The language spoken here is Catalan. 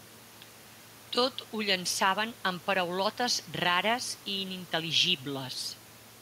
Tot ho llançaven amb paraulotes rares i inintel·ligibles.